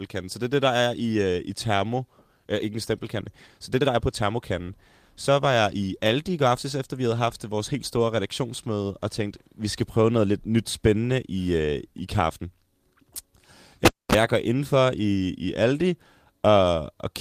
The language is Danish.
stempelkande. Så det er det, der er i, øh, i termo. Øh, ikke en stempelkande Så det er det, der er på termokanden. Så var jeg i Aldi i går aftes, efter vi havde haft vores helt store redaktionsmøde, og tænkte, vi skal prøve noget lidt nyt spændende i, øh, i kaffen. jeg går indenfor i, i Aldi, og, øh, og